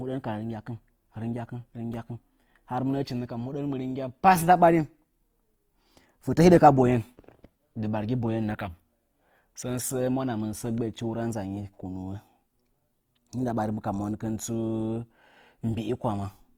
Hoɗan ka rɨnyakɨn, rɨnyakɨn, hə mɨnəəchi nə kam hoɗən mɨ rɨnya pa nda ɓarin. Fətə hiɗə ka boyen, dɨbargi boyen nə kam, sən səə mwanamɨn sə gbəɗchi. sə mwana mɨn kunnuwo, i ndɨɗa ka monkɨn tsu mbɨ kwama.